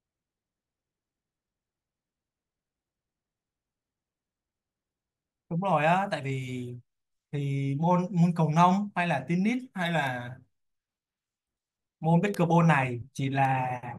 đúng rồi á tại vì thì môn môn cầu lông hay là tennis hay là môn pickleball này chỉ là